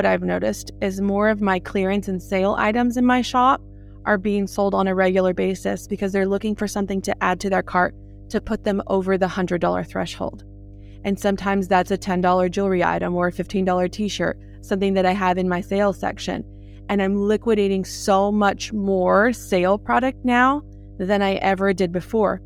I've noticed is more of my clearance and sale items in my shop are being sold on a regular basis because they're looking for something to add to their cart to put them over the $100 threshold. And sometimes that's a $10 jewelry item or a $15 t shirt, something that I have in my sales section. And I'm liquidating so much more sale product now than I ever did before